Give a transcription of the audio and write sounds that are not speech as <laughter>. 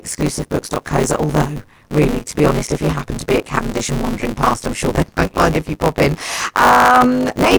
exclusivebooks.coza, although really, to be honest. If you happen to be at Cavendish and wandering past, I'm sure they won't <laughs> mind if you pop in. Um, Nadine